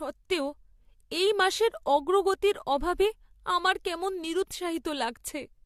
সত্ত্বেও এই মাসের অগ্রগতির অভাবে আমার কেমন নিরুৎসাহিত লাগছে।